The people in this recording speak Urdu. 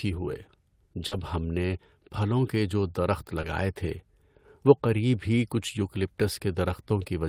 ہوئے جب ہم نے پھلوں کے جو درخت لگائے تھے وہ قریب ہی کچھ یوکلپٹس کے درختوں کی